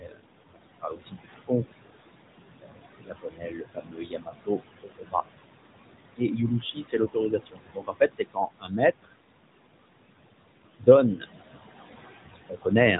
Euh, il y en a qui parlent aussi du fond japonais, le fameux Yamato Kotoba. Et Yulushi, c'est l'autorisation. Donc en fait, c'est quand un maître donne ce qu'on connaît,